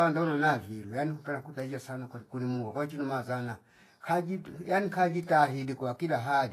pandona navirwe yani nkupela kupeiya sana kweli kuli muno kwachino mazana kajibu yani kajitahidi kwa kila hali